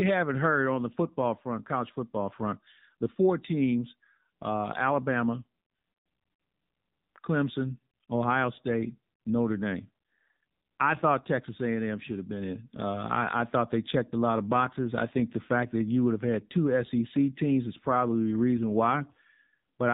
you haven't heard, on the football front, college football front, the four teams: uh, Alabama, Clemson, Ohio State, Notre Dame. I thought Texas A&M should have been in. Uh, I, I, thought they checked a lot of boxes. I think the fact that you would have had two SEC teams is probably the reason why. But